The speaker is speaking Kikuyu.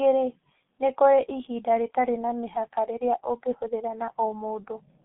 nĩ kũrĩ ihinda rĩtarĩ na mĩhaka rĩrĩa ũngĩhũthĩra na o mũndũ.